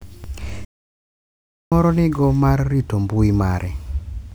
moro nigo mar rito mbui mare .